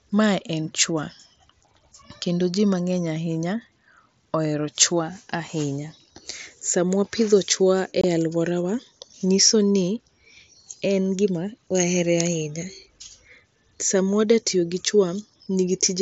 Ma en chwa. Kendo ji mang'eny ahinya ohero chwa ahinya. Sama wapidho chwa e alworawa, nyisoni en gima ohere ahinya. Sama wadwa tiyo gi chwa nigi tije